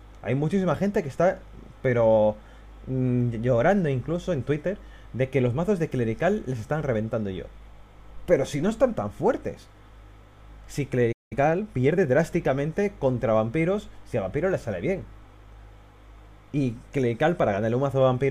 Hay muchísima gente que está, pero Mm, llorando incluso en Twitter de que los mazos de clerical les están reventando yo. Pero si no están tan fuertes. Si clerical pierde drásticamente contra vampiros, si a vampiro le sale bien. Y clerical para ganarle un mazo de vampiros